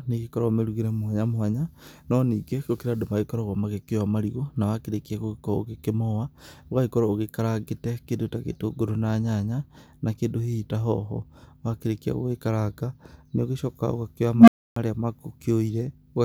nĩigĩkoragwo mĩrugĩre mwanya mwanya, no ningĩ gũkĩrĩ andũ magĩkoragwo magĩkĩoa marigũ, na wakĩrĩkia gũgĩkorwo ũgĩkĩmoa, ũgagĩkorwo ũgĩkarangĩte gĩtũngũrũ na nyanya na kĩndũ hihi ta hoho, wakĩrĩkia gũgĩkaranga, ũgagĩcoka ũgakĩoya marĩa maku ũkĩũire,